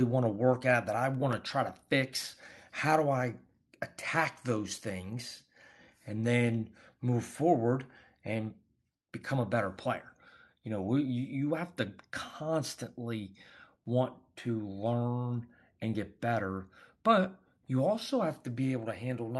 want to work at, that I want to try to fix. How do I attack those things and then move forward and become a better player? You know, you have to constantly want to learn and get better, but you also have to be able to handle